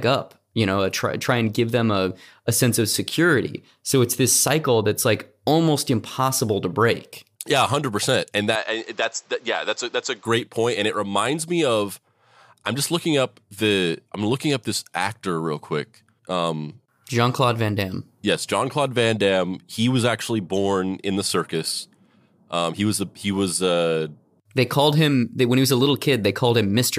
up, you know, try, try and give them a, a sense of security. So, it's this cycle that's like almost impossible to break. Yeah, 100%. And that and that's that, yeah, that's a, that's a great point and it reminds me of I'm just looking up the I'm looking up this actor real quick. Um Jean Claude Van Damme. Yes, Jean Claude Van Damme. He was actually born in the circus. Um, he was a, he was a, uh, They called him they, when he was a little kid. They called him Mister